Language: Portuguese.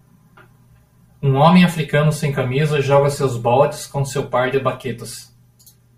Um homem Africano sem camisa joga seus baldes com seu par de baquetas.